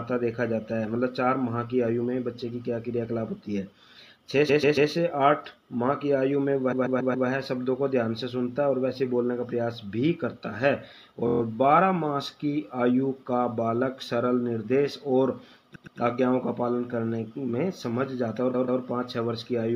देखा जाता है मतलब चार माह की आयु में बच्चे की क्या क्रियाकलाप होती है छः से आठ माह की आयु में वह शब्दों को ध्यान से सुनता है और वैसे बोलने का प्रयास भी करता है और बारह मास की आयु का बालक सरल निर्देश और आज्ञाओं का पालन करने में समझ जाता है और पाँच छः वर्ष की